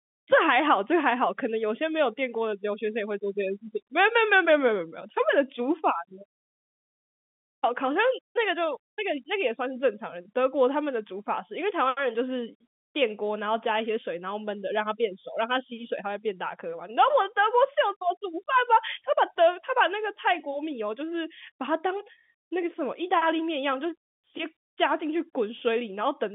这还好，这还好，可能有些没有电锅的留学生也会做这件事情。没有没有没有没有没有没有，没有他们的煮法那个就那个那个也算是正常人。德国他们的煮法是，因为台湾人就是电锅，然后加一些水，然后焖的，让它变熟，让它吸水，它会变大颗嘛。你知道我的德国室友怎么煮饭吗？他把德他把那个泰国米哦，就是把它当那个什么意大利面一样，就是直接加进去滚水里，然后等